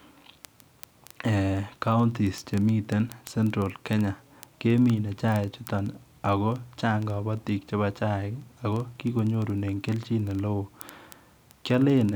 s[counties] chemistry [central Kenya] kemine chaik chutoon ako chaang kabatiik chebo chaik chutoon, ako kikonyorunen keljiin ele wooh ,kialen